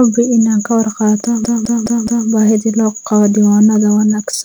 Hubi inaad ka warqabto baahida loo qabo diiwaanada wanaagsan.